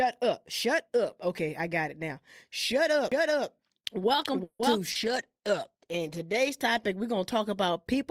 Shut up. Shut up. Okay, I got it now. Shut up. Welcome to Shut Up. And today's topic, we're gonna talk about people